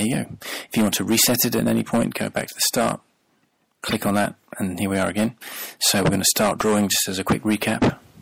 you go. If you want to reset it at any point, go back to the start, click on that, and here we are again. So we're going to start drawing just as a quick recap.